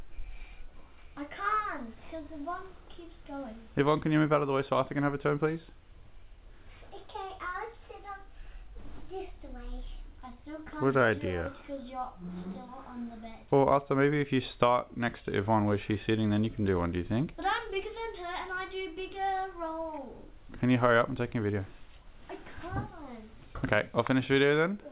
I can't, because Yvonne keeps going. Yvonne, can you move out of the way so Arthur can have a turn, please? Okay, I'll sit on this way. I still can't Good idea. because you're still on the bed. Well, Arthur, maybe if you start next to Yvonne where she's sitting, then you can do one, do you think? But I'm bigger than her and I do bigger rolls. Can you hurry up? I'm taking a video. I can't. Okay, I'll finish the video then.